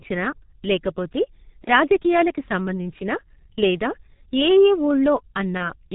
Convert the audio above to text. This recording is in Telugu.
లేకపోతే రాజకీయాలకి సంబంధించిన లేదా ఏ ఏ ఊళ్ళో అన్నా